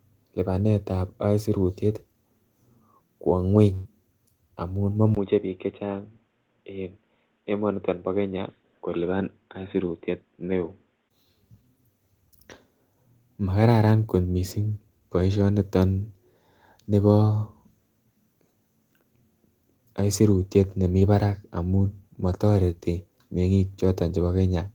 lipanetap aisurut kwo ngwony amun mamuche bik Che Chang en emonito bo Kenya kolipan aisurut neo makararan kot mising boisinoto bo aisurut nemi barak amun motoreti mengik choton chebo kenya